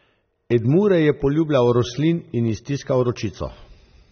Edmure je poljubljal Roslin in ji stiskal ročico.